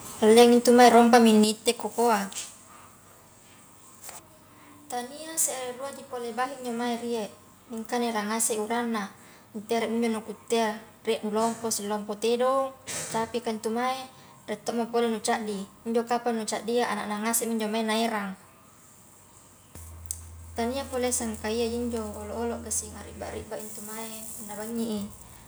Alleang intu mange rompami ni itte kokoa, tania serre ruaji pole bahi njo mange rie mingka naerang ngase uranna, nu teremi injo na kuttea rie nu lompo si lompo tedong, capika ntu mae, rie to mo pole nu caddi, injo kapang nu caddia ananakna ngasengmi injo mae naerang, tania pole sangka iyaji injo olo-olo ngasing a ribba-ribba intu mae punna bangi i,